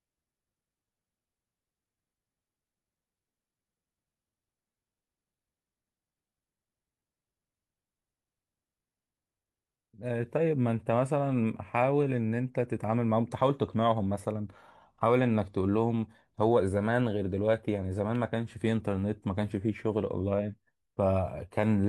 آه، طيب ما انت مثلا حاول ان انت تتعامل معاهم تحاول تقنعهم مثلا حاول انك تقول لهم هو زمان غير دلوقتي يعني زمان ما كانش فيه انترنت ما كانش فيه شغل اونلاين فكان